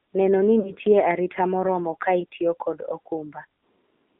neno ni nitie arita moromo ka itiyo kod okumba